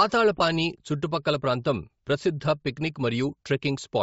పాతాళపానీ చుట్టుపక్కల ప్రాంతం ప్రసిద్ధ పిక్నిక్ మరియు ట్రెక్కింగ్ స్పాట్.